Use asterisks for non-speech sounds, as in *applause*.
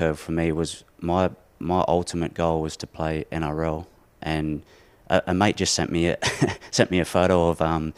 curve for me was my my ultimate goal was to play NRL and a, a mate just sent me a *laughs* sent me a photo of um,